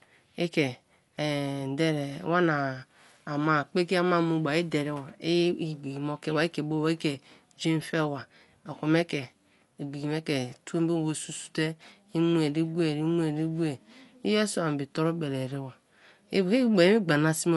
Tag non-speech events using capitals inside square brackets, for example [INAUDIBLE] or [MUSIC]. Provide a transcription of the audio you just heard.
i ke eehn [HESITATION] wana ama kpe ki ama mu ba i deriba, i igbiki me oki ba ike bo bai ke jen fe ba okime ki igbiki me ke two me bo sun sun te i mu i bue i mue i bue i yer so ani be torubele ereba [UNINTELLIGIBLE] i gbana sme